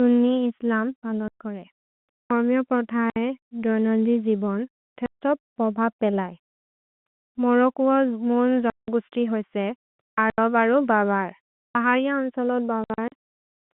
सुन्नि इस्लम् पन्दन्कोरे। कोर्मिओ प्रथये द्रोनल्दि जिबोन् थेस्तो पभब् पेलय्। मोरोच्चो जिबोन् जनगुस्त्रि होइसे अरब् अरु बब अर्, अहरि अन्सलत् बब अर्,